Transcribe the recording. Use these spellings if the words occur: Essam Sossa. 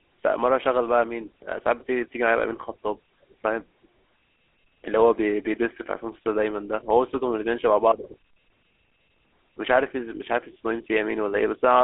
سا- مرة اشغل بقى مين آه، ساعات بتيجي بتيجي معايا بقى مين خطاب فاهم اللي هو بي- بيدس في عصام صوصة دايما ده هو صوتهم الاتنين شبه بعض اصلا مش عارف إز... مش عارف اسمه ام سي امين ولا ايه بس انا